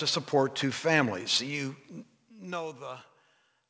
to support two families. You know the,